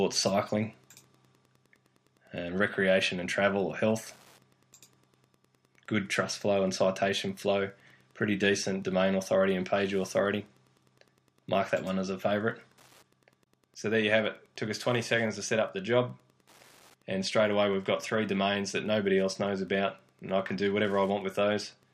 cycling, and recreation and travel or health. Good trust flow and citation flow, pretty decent domain authority and page authority. Mark that one as a favourite. So there you have it. Took us 20 seconds to set up the job, and straight away we've got three domains that nobody else knows about, and I can do whatever I want with those.